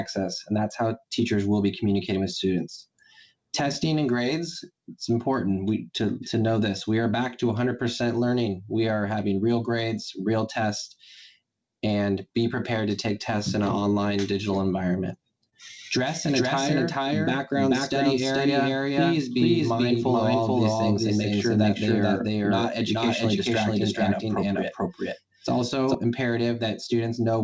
access, and that's how teachers will be communicating with students. Testing and grades, it's important we, to, to know this. We are back to 100% learning. We are having real grades, real tests, and be prepared to take tests in an online digital environment dress and attire, background study area. Please be mindful of all of these things and make sure that they are not educationally distracting and appropriate. It's also imperative that students know